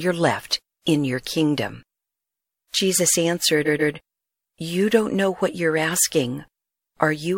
your left, in your kingdom. Jesus answered, You don't know what you're asking. Are you